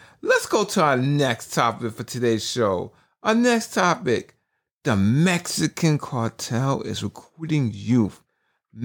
Let's go to our next topic for today's show. Our next topic the Mexican cartel is recruiting youth.